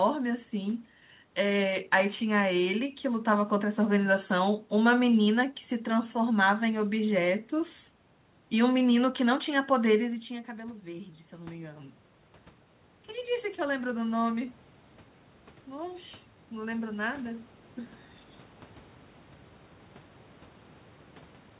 assim. É, aí tinha ele que lutava contra essa organização, uma menina que se transformava em objetos e um menino que não tinha poderes e tinha cabelo verde, se eu não me engano. Quem disse que eu lembro do nome? Oxe, não lembro nada.